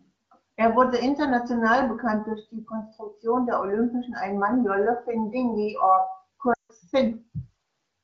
Er wurde International bekannt durch die Konstruktion der olympischen Einmann-Jolle Finn-Dinghy oder kurz „Finn“.